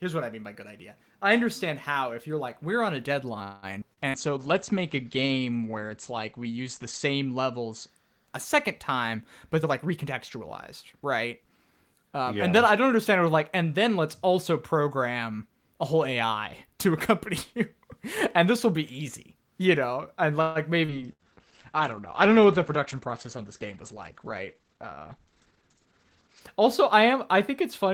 here's what I mean by good idea. I understand how if you're like we're on a deadline and so let's make a game where it's like we use the same levels a second time, but they're like recontextualized, right? Um, yeah. And then I don't understand. it was like, and then let's also program a whole AI to accompany you, and this will be easy, you know. And like maybe I don't know. I don't know what the production process on this game was like, right? Uh, also, I am. I think it's funny